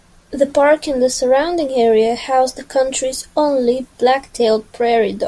The park and surrounding area house the country's only black-tailed prairie